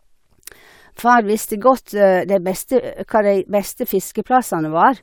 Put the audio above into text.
Far visste godt de beste hvor de beste fiskeplassene var.